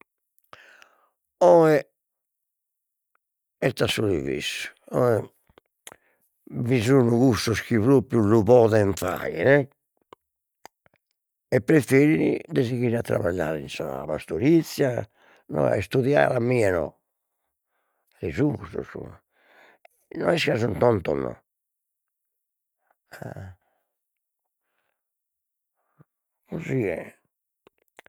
oe est a su revessu, oe bi sun cussos chi propriu lu poden fagher, e preferin de sighire a trabagliare in sa pastorizia, no a istudiare a mie no, che sun custos puru, no est ca sun tontos, no così è,